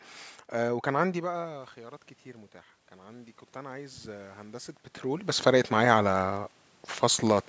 آه، وكان عندي بقى خيارات كتير متاحة كان عندي كنت أنا عايز آه، هندسة بترول بس فرقت معايا على فاصلة